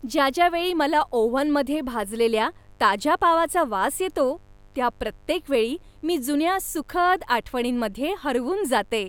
ज्या ज्या वेळी मला ओव्हनमध्ये भाजलेल्या ताज्या पावाचा वास येतो त्या प्रत्येक वेळी मी जुन्या सुखद आठवणींमध्ये हरवून जाते.